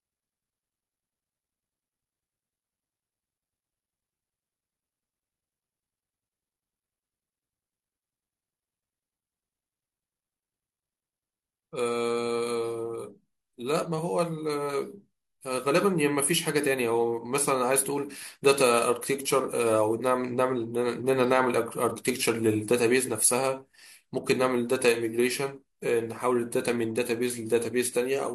أه لا ما هو ال- آه، غالبا يعني ما فيش حاجة تانية هو مثلا عايز تقول داتا اركتكتشر او نعمل نعمل اننا نعمل اركتكتشر للداتابيز نفسها ممكن نعمل داتا اميجريشن نحول الداتا من داتابيز لداتابيز تانية